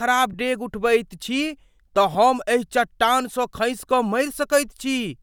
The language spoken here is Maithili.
खराब डेग उठबैत छी तँ हम एहि चट्टानसँ खसि कऽ मरि सकैत छी।